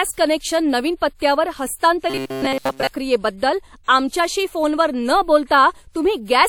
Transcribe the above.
connection नवीन पत्त्यावर हस्तांतरित करण्याच्या प्रक्रियेबद्दल आमच्याशी फोनवर न बोलता तुम्ही गॅस